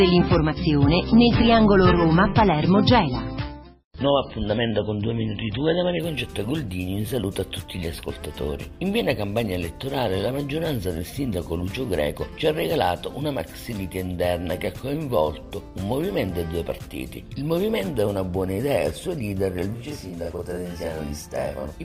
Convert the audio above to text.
dell'informazione nel triangolo Roma-Palermo-Gela. Nuovo appuntamento con 2 minuti 2 da Maria Concetta Goldini in saluto a tutti gli ascoltatori. In piena campagna elettorale la maggioranza del sindaco Lucio Greco ci ha regalato una maxilite interna che ha coinvolto un movimento e due partiti. Il movimento è una buona idea e il suo leader è il vice sindaco tadenziano di Stefano. I